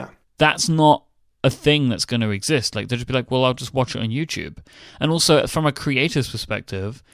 that's not a thing that's going to exist. Like, they'll just be like, well, I'll just watch it on YouTube. And also, from a creator's perspective,